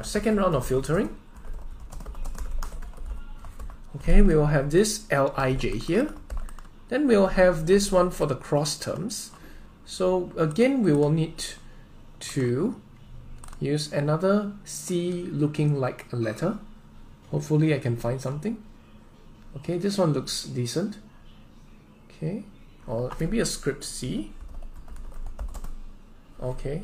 second round of filtering, okay, we will have this Lij here. Then we will have this one for the cross terms. So again, we will need to use another C looking like a letter. Hopefully I can find something. Okay, this one looks decent. Okay, or maybe a script C. Okay,